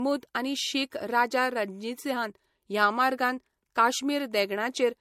महमूद आनी शीख राजा रंजीतसिंहान ह्या मार्गान काश्मीर देगणाचेर